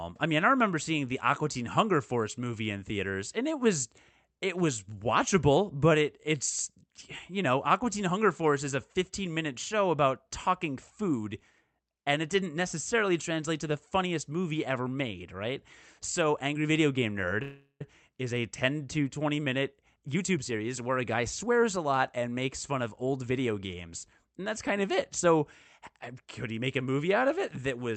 I mean, I remember seeing the Aqua Teen Hunger Force movie in theaters, and it was it was watchable, but it it's you know, Aqua Teen Hunger Force is a 15 minute show about talking food and it didn't necessarily translate to the funniest movie ever made, right? So, Angry Video Game Nerd is a 10 to 20 minute YouTube series where a guy swears a lot and makes fun of old video games. And that's kind of it. So, could he make a movie out of it that